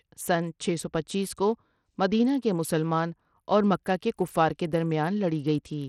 سنہ چھ سو پنچیس کو مدینہ کے مسلمان اور مکہ کے کفار کے درمیان میں لڑی گئی تھی ۔